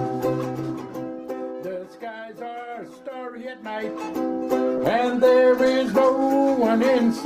The skies are starry at night. And there is no